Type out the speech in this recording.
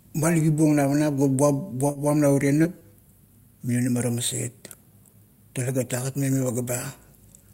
malagibuong navanap ga bua buabuam na urie nap, maionar maset. Talegat agat meng me paga ba,